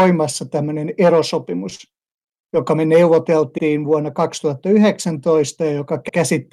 voimassa tämmöinen erosopimus, joka me neuvoteltiin vuonna 2019 ja joka käsittelee